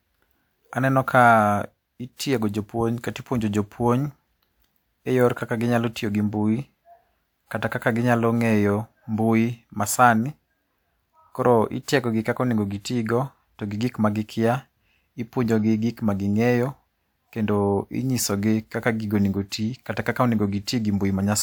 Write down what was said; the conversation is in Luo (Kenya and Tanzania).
aneno ka itiego jopuonj, kata ipuonjo jopuonj, e yor kaka ginyalo tiyo gi mbui, kata kaka ginyalo ngéyo mbui masani. Koro itiegogi kaka onego gitigo, to gi gik magikia. Ipuonjogi gik ma gingéyo, kendo inyisogi kaka gigo onego oti, kata kaka onego giti gi mbui ma